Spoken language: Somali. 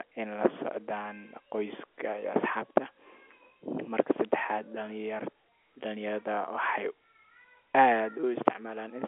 inay la socdaan qoyska iyo asxaabta. Marka saddexaad, dhalinyarada waxay aad u isticmaalaan